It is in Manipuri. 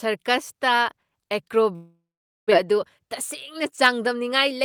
ꯁꯔꯀꯁꯇ ꯑꯦꯀ꯭ꯔꯣꯕꯦꯠ ꯑꯗꯨ ꯇꯁꯦꯡꯅ ꯆꯥꯡꯗꯝꯅꯤꯡꯉꯥꯏ